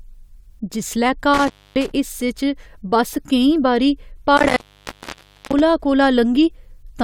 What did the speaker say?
जिसलै हिस्से च बस केईं बारी प्हाड़ै कोला कोला लंघी